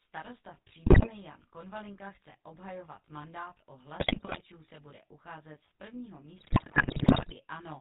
Starosta v Příbrami Jan Konvalinka chce obhajovat mandát o hlasy voličů se bude ucházet z prvního místa kandidátky ANO.